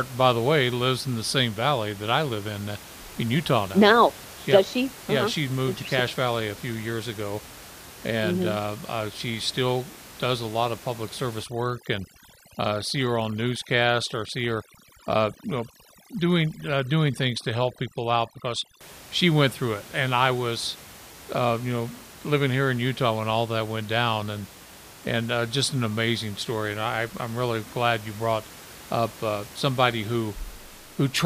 by the way lives in the same valley that i live in uh, in utah now now yeah. does she uh-huh. yeah she moved to cache valley a few years ago and mm-hmm. uh, uh, she still does a lot of public service work and uh, see her on newscast or see her uh, you know doing uh, doing things to help people out because she went through it and I was uh, you know living here in Utah when all that went down and and uh, just an amazing story and I I'm really glad you brought up uh, somebody who who